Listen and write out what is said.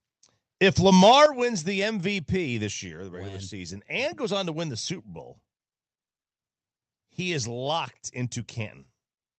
If Lamar wins the MVP this year, the regular win. season, and goes on to win the Super Bowl, he is locked into Canton.